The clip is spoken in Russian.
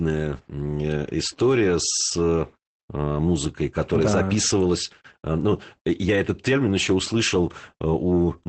история с музыкой, которая да. записывалась ну, я этот термин еще услышал у